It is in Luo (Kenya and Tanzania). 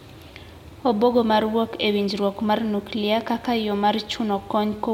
Obuogo mar wuok e winjruok mar nuklia kaka yo mar chuno kony